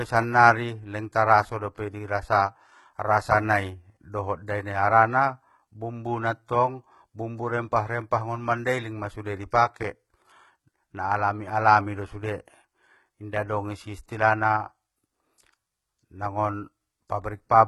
sannari lengtaraso dope dirasa, rasa nai dohot daini harana bumbu natong, bumbu rempah rempah nggon mandailing ma sude i pake, na alami alami do sude, inda dong isi istilahna, na nggon pabrik pabrik